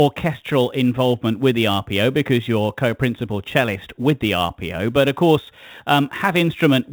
orchestral involvement with the RPO because you're co principal cellist with the RPO. But of course, um, Have Instrument